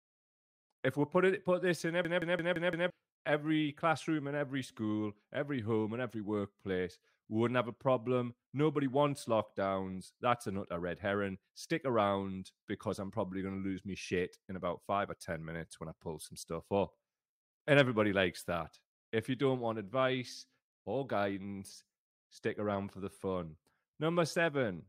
If we put it put this in every every classroom and every school, every home and every workplace, we wouldn't have a problem. Nobody wants lockdowns. That's another red herring. Stick around because I'm probably going to lose me shit in about five or 10 minutes when I pull some stuff up. And everybody likes that. If you don't want advice or guidance, stick around for the fun. Number seven.